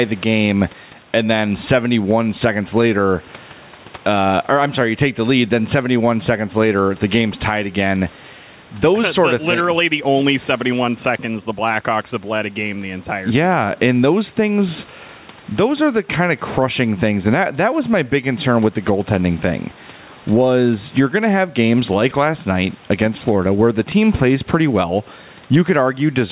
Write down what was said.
the game, and then 71 seconds later, uh, or I'm sorry, you take the lead. Then 71 seconds later, the game's tied again. Those sort the, of literally thi- the only 71 seconds the Blackhawks have led a game the entire. Yeah, season. and those things, those are the kind of crushing things, and that that was my big concern with the goaltending thing was you're going to have games like last night against Florida where the team plays pretty well. You could argue